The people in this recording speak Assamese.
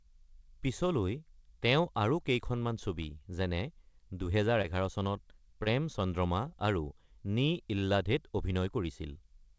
পিছলৈ তেওঁ আৰু কেইখনমান ছবি, যেনে ২০১১ চনত প্ৰেম চন্দ্ৰমা আৰু নী ইল্লাধেত অভিনয় কৰিছিল।